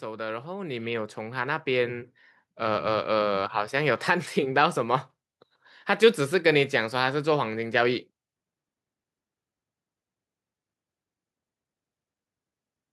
熟的，然后你没有从他那边，呃呃呃，好像有探听到什么，他就只是跟你讲说他是做黄金交易，